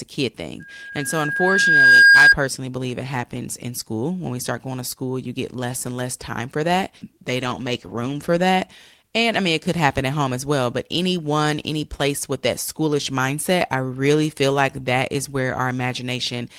a kid thing and so unfortunately i personally believe it happens in school when we start going to school you get less and less time for that they don't make room for that and I mean, it could happen at home as well, but anyone, any place with that schoolish mindset, I really feel like that is where our imagination